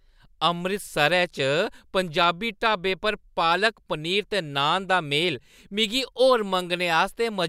अमृतसरै च पंजाबी ढाबे पर पालक पनीर ते नान दा मेल मिगी होर मंगने आस्तै